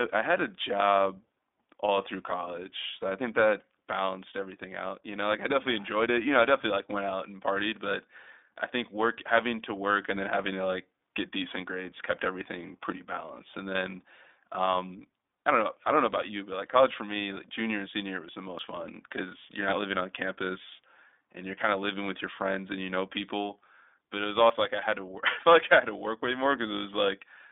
I had a job all through college, so I think that balanced everything out. You know, like I definitely enjoyed it. You know, I definitely like went out and partied, but I think work having to work and then having to like get decent grades kept everything pretty balanced. And then um I don't know I don't know about you, but like college for me, like junior and senior was the most fun cuz you're not living on campus and you're kind of living with your friends and you know people but it was also like I had to work. I felt like I had to work way more because it was like